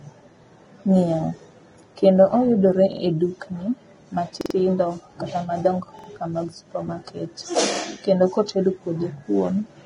ng'iew. Kendo oyudore e dukni matindo kata madongo ka mag supermarket kendo koted kode kuon